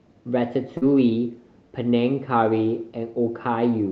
Ratatouille Panang Curry and Okayu